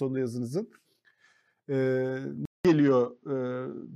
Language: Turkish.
sonunda yazınızın e, ne geliyor e,